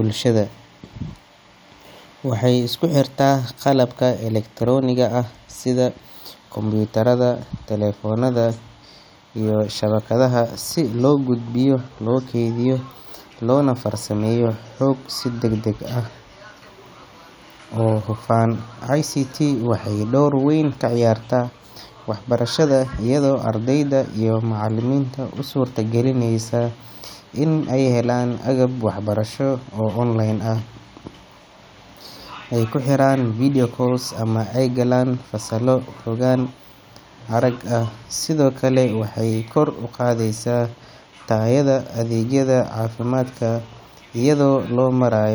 bulshada. Waxay isku xirtaa qalabka elektarooniga ah sida kombiyuutarada, telefoonada, iyo shabakadaha si loo gudbiyo, loo kaydiyo, loona farsameeyo xog si degdeg ah oo hufan. ICT waxay door weyn ka ciyaartaa waxbarashada, iyadoo ardayda iyo macallimiinta u suurta galinaysa in ay helaan agab waxbarasho oo online ah, ay ku xiriiraan video call ama ay galaan fasallo fogaan arag ah. Sidoo kale, waxay kor u qaadaysaa tayada adeegyada caafimaadka iyada oo loo marayo